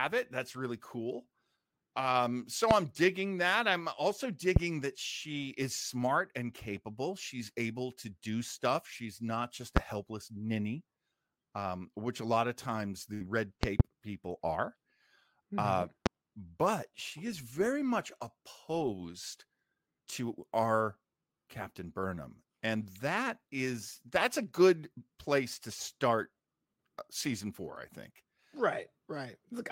it that's really cool um, so I'm digging that. I'm also digging that she is smart and capable. She's able to do stuff. She's not just a helpless ninny, um, which a lot of times the red tape people are. Mm-hmm. Uh, but she is very much opposed to our Captain Burnham. And that is that's a good place to start uh, season four, I think. Right, right. Look,